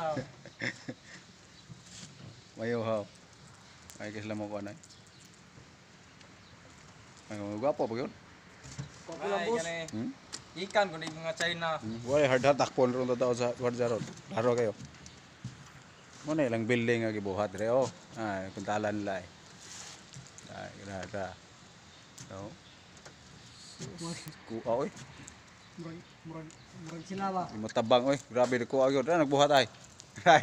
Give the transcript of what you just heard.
tao. Mayuhaw. Ay, kasi lang mo ko, ano? Ay, guwapo pa yun. Ay, ganun. Hmm? Ikan kundi mga China. Wala, hard-hard takpon ron tao sa Warjaron. Laro kayo. Muna ilang building nga gibuhat re oh. Ay, kuntalan nila eh. Ay, Ku, So, kuha oy. Murag, murag, murag sinawa. Matabang oy. Grabe kuha yun. Ah, nagbuhat ay. Ay,